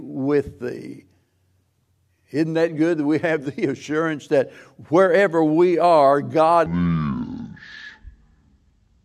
with thee. Isn't that good that we have the assurance that wherever we are, God is?